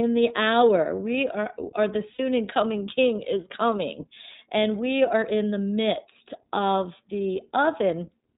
in the hour we are are the soon and coming king is coming and we are in the midst of the oven